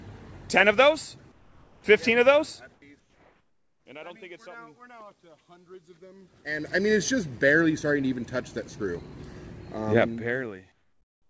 10 of those, 15 yeah, of those? At least, right? And I don't I mean, think it's we're something... Now, we're now up to hundreds of them. And I mean, it's just barely starting to even touch that screw. Um, yeah, barely.